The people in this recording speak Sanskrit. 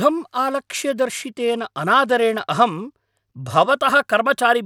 आलक्ष्य दर्शितेन अनादरेण अहं भवतः कर्मचारिभ्यः